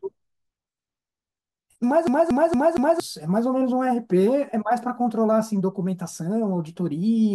Mais menos, é mais ou menos um E R P é mais para controlar assim documentação, auditoria,